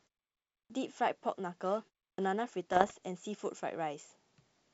Deep Fried Pork Knuckle Banana Fritters and Seafood Fried Rice